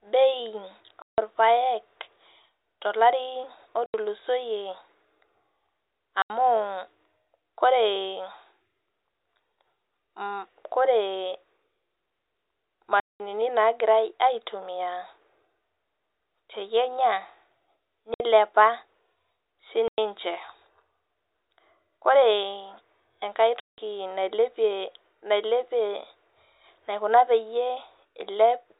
bei orpaek tolari otulosoyie amu ore koree mashinini nagirai aitumia tekenya nilepa sininche ore enkae toki naikuna peyie ilep